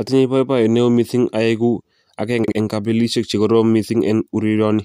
"Atinye boiboiyet neo mising aigu agenge en kilabisiek che kororon mising en urerioni.